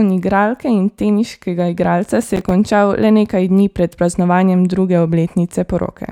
igralke in teniškega igralca se je končal le nekdaj dni pred praznovanjem druge obletnice poroke.